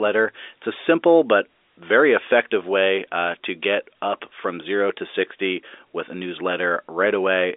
It's a simple but very effective way uh, to get up from zero to 60 with a newsletter right away.